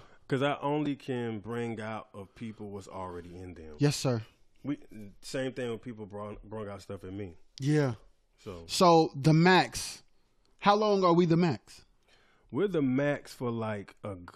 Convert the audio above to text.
Because I only can bring out of people what's already in them. Yes, sir. We same thing when people brought brought out stuff in me. Yeah. So so the max. How long are we the max? We're the max for like a